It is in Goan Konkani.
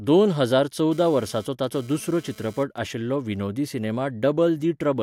दोन हजार चोवदा वर्साचो ताचो दुसरो चित्रपट आशिल्लो विनोदी सिनेमा डबल दी ट्रबल.